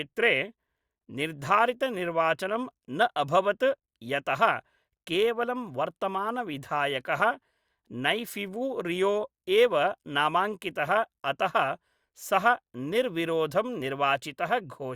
निर्धारितनिर्वाचनं न अभवत् यतः केवलं वर्तमानविधायकः नैफ़िवु रियो एव नामाङ्कितः अतः सः निर्विरोधं निर्वाचितः